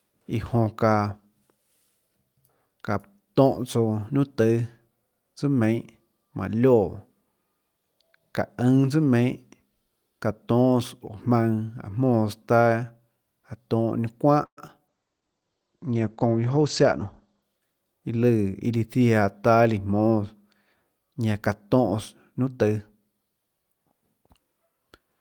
iã jonã çaã çaã tóhå tsouã niunà tùâ tsùà mienhâ mánhå lioè çaå ùnâ tsùà meinhâ çaã tonhâs óå jmaønã áhå jmóãs taâ áå tonhâs ninâ çuánhà ñanã çounã iâ jouà ziáhã nionê iâ lùã iâ líã ziaã taâ iã líã jmóâs ñanã çaã tónhãs niunà tùâ iã